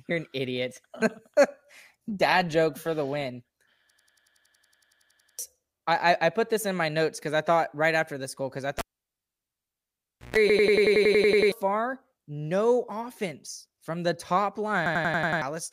you're an idiot. Dad joke for the win. I I put this in my notes because I thought right after this goal because I thought very far, no offense from the top line Dallas